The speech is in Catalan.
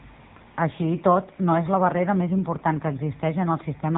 Així i tot, no és la barrera més important que existeix en el sistema